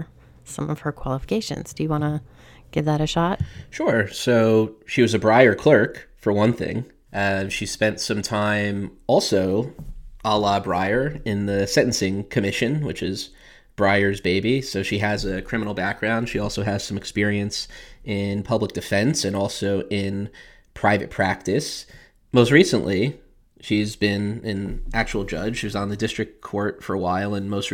some of her qualifications? Do you want to give that a shot? Sure. So she was a Breyer clerk for one thing. and she spent some time also a la Breyer in the Sentencing Commission, which is Breyer's baby. So she has a criminal background. She also has some experience in public defense and also in private practice. Most recently, she's been an actual judge. She was on the district court for a while and most